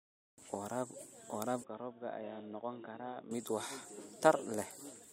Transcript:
Waraabka roobka ayaa noqon kara mid waxtar leh.